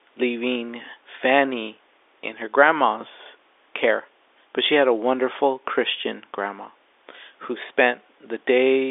leaving Fanny in her grandma's care. But she had a wonderful Christian grandma who spent the days